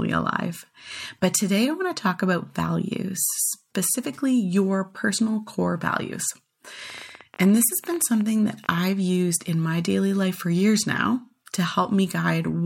alive. But today I want to talk about values, specifically your personal core values. And this has been something that I've used in my daily life for years now to help me guide what